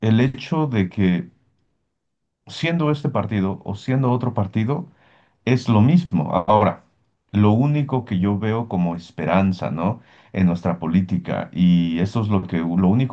el hecho de que siendo este partido o siendo otro partido, es lo mismo. Ahora, lo único que yo veo como esperanza, ¿no? En nuestra política, y eso es lo que, lo único